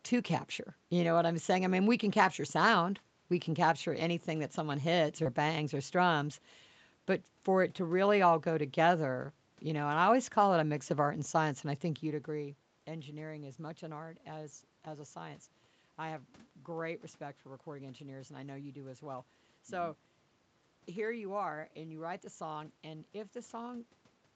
to capture. You know what I'm saying? I mean, we can capture sound, we can capture anything that someone hits or bangs or strums. But for it to really all go together, you know, and I always call it a mix of art and science, and I think you'd agree engineering is much an art as as a science. I have great respect for recording engineers, and I know you do as well. So mm-hmm. here you are, and you write the song, and if the song